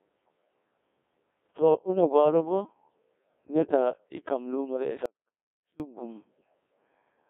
to una go'robo neta i kam himorə gum